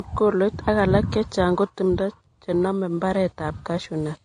pkoloit ak alak chechang ko timdo chenome mbaretab Cashew nut